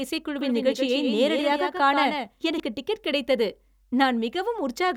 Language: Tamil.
இசைக்குழுவின் நிகழ்ச்சியை நேரடியாக காண எனக்கு டிக்கெட் கிடைத்தது, நான் மிகவும் உற்சாகமாக